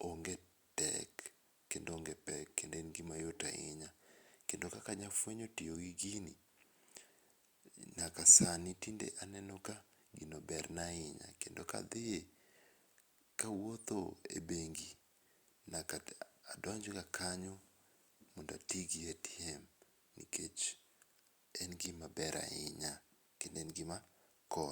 onge tek kendo onge pek kendo en gima yot ahinya. Kendo kaka ne afuenyo tiyo gi gini, nyaka sani tinde aneno ka gino ber na ahinya. Kendo ka adhiye ka awuotho e bengi nyaka to adonj ga kanyo mondo ati gi ATM nikech en gima ber ahinya kendo en gima